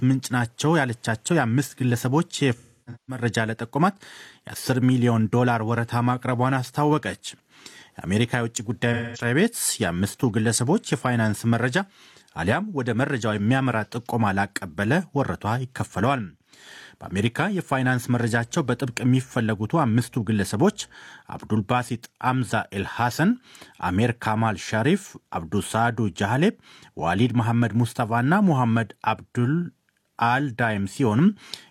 ምንጭ ናቸው ያለቻቸው የአምስት ግለሰቦች የፋይናንስ መረጃ ለጠቆማት የ10 ሚሊዮን ዶላር ወረታ ማቅረቧን አስታወቀች። የአሜሪካ የውጭ ጉዳይ መስሪያ ቤት የአምስቱ ግለሰቦች የፋይናንስ መረጃ አሊያም ወደ መረጃው የሚያመራ ጥቆማ ላቀበለ ወረቷ ይከፈለዋል። በአሜሪካ የፋይናንስ መረጃቸው በጥብቅ የሚፈለጉት አምስቱ ግለሰቦች አብዱልባሲጥ አምዛ ኤል ሐሰን፣ አሜር ካማል ሸሪፍ፣ አብዱሳዱ ጃሌብ፣ ዋሊድ መሐመድ ሙስጠፋና ሙሐመድ አብዱል አልዳይም ሲሆንም